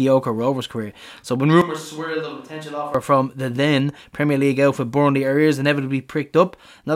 mediocre Rovers career. So when rumours swirled of a potential offer from the then Premier League outfit Burnley, our ears inevitably pricked up. Not